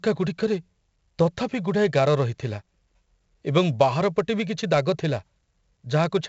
ଗୁଡ଼ିକରେ ତଥାପି ଗୁଡ଼ାଏ ଗାର ରହିଥିଲା, ଏବଂ ବାହାର ପଟେ ବି କିଛି ଦାଗ ଥିଲା ଯାହାକୁ